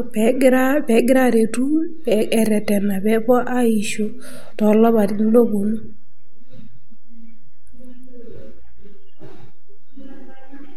pee gira aretu pee erretena pee puo aisho too lapaitin ooponu.